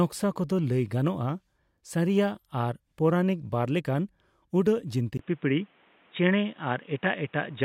ᱱᱚᱠᱥᱟ ᱠᱚᱫᱚ ᱞᱟᱹᱭ ᱜᱟᱱᱚᱜᱼᱟ ᱥᱟᱨᱤᱭᱟᱜ ᱟᱨ ᱯᱳᱣᱨᱟᱱᱤᱠ ᱵᱟᱨ ᱞᱮᱠᱟᱱ ᱩᱰᱟᱹᱜ ᱡᱤᱱᱛᱤ ᱯᱤᱯᱤᱲᱤ, ᱪᱮᱬᱮ ᱟᱨ ᱮᱴᱟᱜ ᱮᱴᱟᱜ